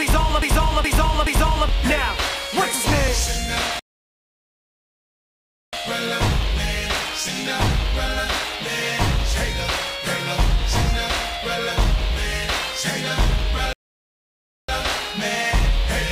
Now, what's his name?